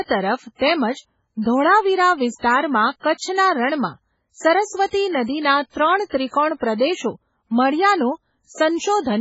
તરફ તેમજ ધોળાવીરા વિસ્તારમાં કચ્છના રણમાં, સરસ્વતી નદીના ત્રણ ત્રિકોણ પ્રદેશો , મળ્યાનું સંશોધન